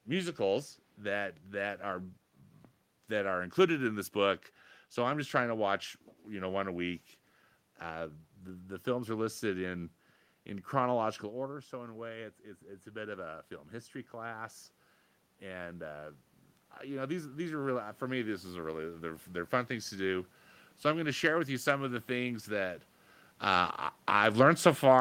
musicals that that are that are included in this book so I'm just trying to watch, you know, one a week. Uh, the, the films are listed in in chronological order, so in a way, it's it's, it's a bit of a film history class, and uh, you know these these are really for me. This is a really they're they're fun things to do. So I'm going to share with you some of the things that uh, I've learned so far,